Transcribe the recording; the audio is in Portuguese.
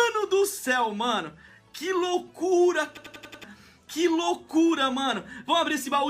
Mano do céu, mano. Que loucura, Que loucura, mano. Vamos abrir esse baú